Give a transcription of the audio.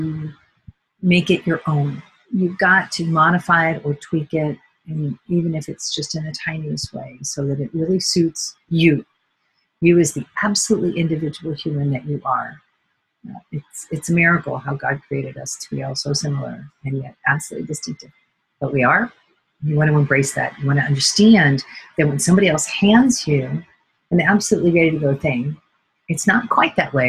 make it your own. You've got to modify it or tweak it, and even if it's just in the tiniest way, so that it really suits you. You as the absolutely individual human that you are. Uh, it's, it's a miracle how God created us to be all so similar and yet absolutely distinctive. But we are. You want to embrace that. You want to understand that when somebody else hands you an absolutely ready to go thing, it's not quite that way